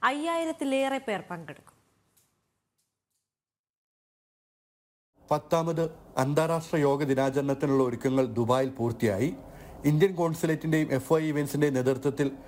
അയ്യായിരത്തിലേറെ പേർ പങ്കെടുക്കും പത്താമത് അന്താരാഷ്ട്ര യോഗ ദിനാചരണത്തിനുള്ള ഒരുക്കങ്ങൾ ദുബായിൽ പൂർത്തിയായി ഇന്ത്യൻ കോൺസുലേറ്റിന്റെയും എഫ് ഐ ഇവന്റ്സിന്റെയും നേതൃത്വത്തിൽ